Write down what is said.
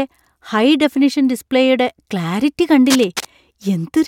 high definition ഡിസ്പ്ലേയുടെ clarity കണ്ടില്ലേ, എന്ത്